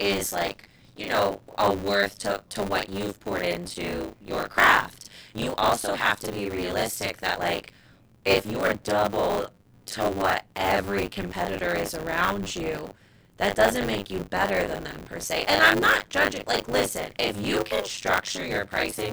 is like you know a worth to, to what you've poured into your craft you also have to be realistic that like if you're double to what every competitor is around you that doesn't make you better than them per se. And I'm not judging, like, listen, if you can structure your pricing